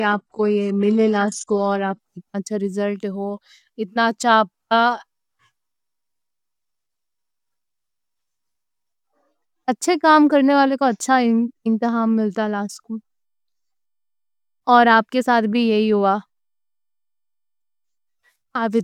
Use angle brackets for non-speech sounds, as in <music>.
آپ کو یہ ملے لاسٹ کو اور اتنا اچھا ریزلٹ۔ چاپا تھا اچھے <hesitation> کام کرنے والے کو اچھا۔ انعام ملتا لاسٹ کو اور آپ کے ساتھ بھی یہ ہوا <hesitation> آپ۔